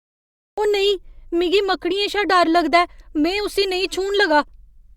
ओ नेईं.. ! मिगी मकड़ियें शा डर लगदा ऐ। में उस्सी नेईं छूह्न लगा।